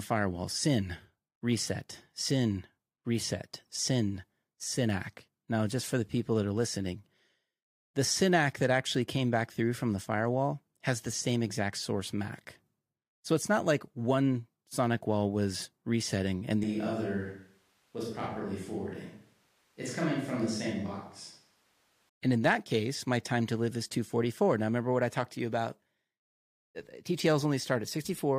firewall. SYN, reset, SYN, reset, SYN, synac. Now, just for the people that are listening, the SYN ACK that actually came back through from the firewall has the same exact source MAC. So it's not like one SonicWall was resetting and the other was properly forwarding. It's coming from the same box. And in that case, my time to live is 244. Now, remember what I talked to you about? TTLs only start at 64,